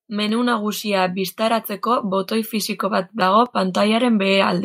Menu nagusia bistaratzeko botoi fisiko bat dago pantailaren behealdean.